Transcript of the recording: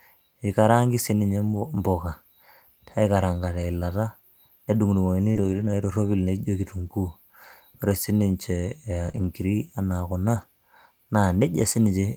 eikarangi sininye impuka aikaranga teilata nedung'udung'okini intokitin naitorropil naijo kitunguu ore sininche inkiri anaa kuna naa nejia siniche